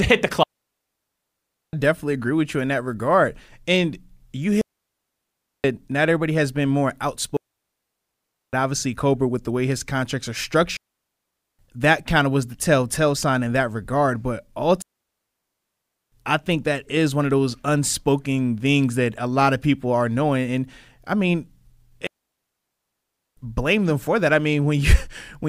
hit the clubhouse definitely agree with you in that regard. And you hit said not everybody has been more outspoken Obviously, Colbert, with the way his contracts are structured that kind of was the telltale sign in that regard. But ultimately, I think that is one of those unspoken things that a lot of people are knowing. And I mean, it's blame them for that. I mean, when you when